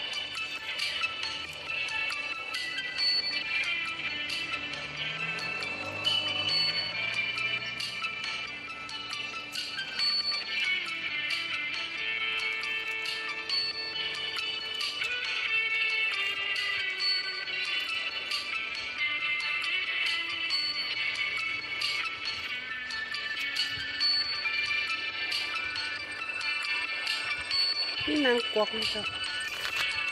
cái năng quạt này sao